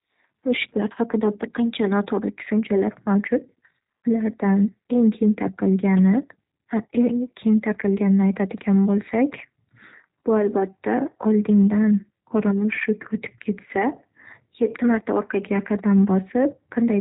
Mushuklar haqida bir qancha noto'g'ri tushunchalar mavjud. Ulardan eng keng tarqalgani- eng keng tarqalganini aytadigan bo'lsak, bu albatta oldingdan qora mushuk o'tib ketsa, yetti marta orqaga qadam bosib, qandaydir